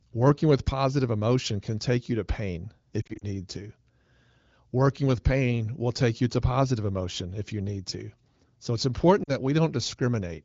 working with positive emotion can take you to pain if you need to. Working with pain will take you to positive emotion if you need to. So, it's important that we don't discriminate,